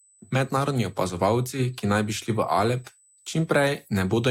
Mednarodni opazovalci, ki naj bi šli v Alep čim prej ne bodo